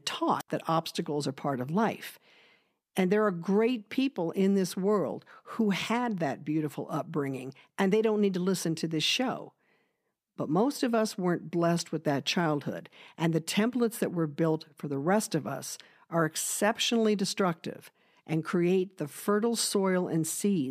taught that obstacles are part of life. And there are great people in this world who had that beautiful upbringing, and they don't need to listen to this show. But most of us weren't blessed with that childhood, and the templates that were built for the rest of us are exceptionally destructive and create the fertile soil and seeds